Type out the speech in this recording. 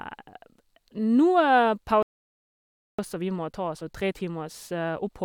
Noe pauser vi må ta, så tre timers opphold